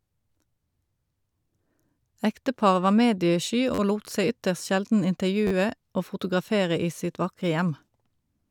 Ekteparet var mediesky og lot seg ytterst sjelden intervjue og fotografere i sitt vakre hjem.